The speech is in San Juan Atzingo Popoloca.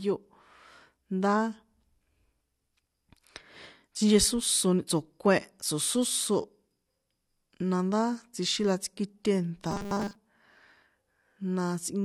ndá, sinchesósóni tso̱kuen tso̱sósó, nandá tsjixin la tsikite nṭa̱ ndá na tsꞌinka